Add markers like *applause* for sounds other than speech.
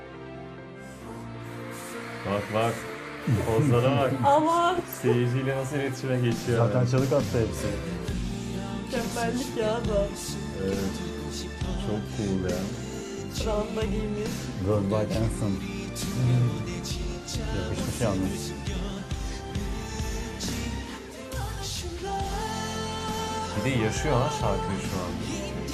bak. Pozlara bak. *laughs* Ama. Seyirciyle nasıl iletişime geçiyor. Zaten çalık attı hepsi. Mükemmellik ya da. Evet. Çok cool ya. Randa giymiş. Goodbye Johnson. Hmm. Yakışmış yalnız. Bir yaşıyor ha şarkıyı şu an.